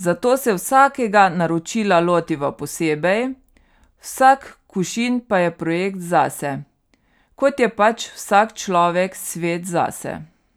Zato se vsakega naročila lotiva posebej, vsak kušin pa je projekt zase, kot je pač vsak človek svet zase.